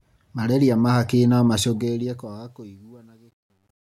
Malaria ma hakiri no macungĩrĩrie kwaga kũigua na gĩkuo.